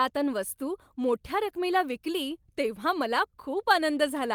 पुरातन वस्तू मोठ्या रकमेला विकली तेव्हा मला खूप आनंद झाला.